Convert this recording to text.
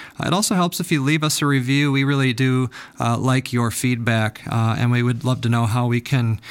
Uh, it also helps if you leave us a review. We really do uh, like your feedback, uh, and we would love to know how we can